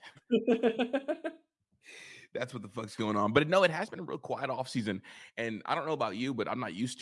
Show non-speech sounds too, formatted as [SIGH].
[LAUGHS] That's what the fuck's going on. But no, it has been a real quiet off season, and I don't know about you, but I'm not used